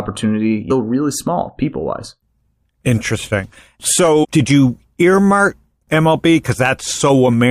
opportunity, still really small people wise. Interesting. So, did you earmark MLB because that's so